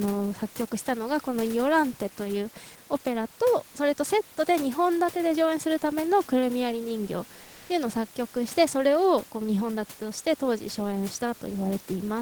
の作曲したのがこの「イオランテ」というオペラとそれとセットで2本立てで上演するための「クルミアリ人形」っていうのを作曲してそれをこう2本立てとして当時上演したと言われていま